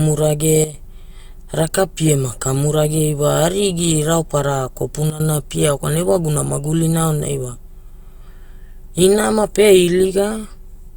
rage, raka pie ma kamu rage iwa. Arigi raopara kopunana pie ao. Kwlana ewaguna magulina aonai wa ina ama pe iliga